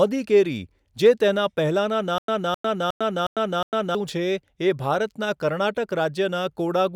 મદિકેરી, જે તેના પહેલાના નામ જાણીતું છે, એ ભારતના કર્ણાટક રાજ્યના કોડાગુ